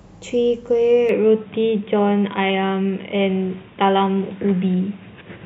Chwee Kueh Roti John ayam and Talam Ubi